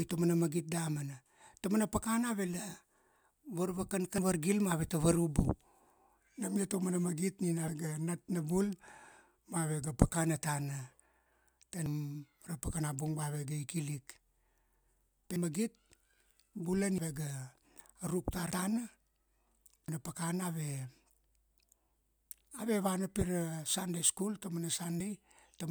ta magit damana. Tamana pakana avela varvakankan vargil ma aveta varubu. Nam ia taumana magit nina avega natnabul ma avega pakana tana. Tanam ra pakana bung ba avega ikilik. Pel magit bula nina avega, ruk tar tana, taumana pakana ave, ave vana pi ra Sunday school taumana Sunday,